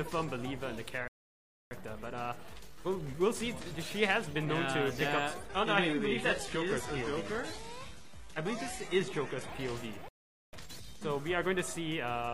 a firm believer in the character, but uh. We'll, we'll see. She has been known yeah, to pick up. Oh no, I can believe that's Joker's Joker. I believe this is Joker's POV. So we are going to see uh,